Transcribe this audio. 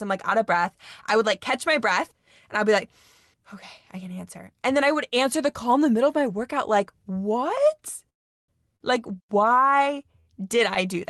I'm like out of breath. I would like catch my breath and I'd be like, okay, I can answer. And then I would answer the call in the middle of my workout, like, what? Like, why did I do